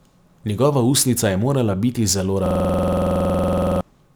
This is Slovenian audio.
Njegova ustnica je morala biti zelo